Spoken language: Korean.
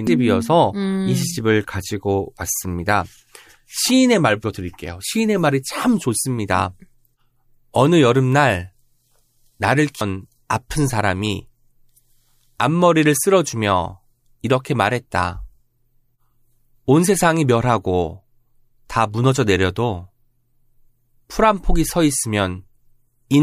있는 시집이어서 음. 이 시집을 가지고 왔습니다. 시인의 말부터 읽어드릴게요. 시인의 말이 참 좋습니다. 어느 여름날 나를 키우던 아픈 사람이 앞머리를 쓸어주며 이렇게 말했다. 온 세상이 멸하고 다 무너져 내려도 풀 한 폭이 서 있으면